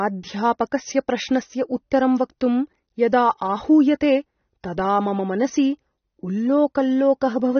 प्राध्यापकस्य प्रश्नस्य उत्तरं वक्तुं यदा आहूयते तदा मम मनसि उल्लोकल्लोकः भवति